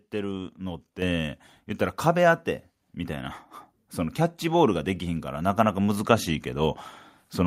てるのって言ったら壁当てみたいなそのキャッチボールができひんからなかなか難しいけどそ